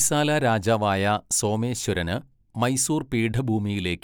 ഹൊയ്സാല രാജാവായ സോമേശ്വരന് മൈസൂർ പീഠഭൂമിയിലേക്ക്